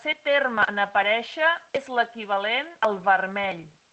terme en aparèixer és l'equivalent al vermell.